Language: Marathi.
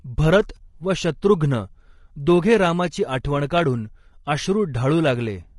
भरत व शत्रुघ्न दोघे रामाची आठवण काढून अश्रू ढाळू लागले.